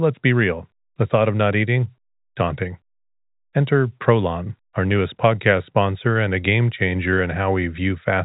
let's be real the thought of not eating? Daunting. Enter Prolon, our newest podcast sponsor and a game changer in how we view fasting.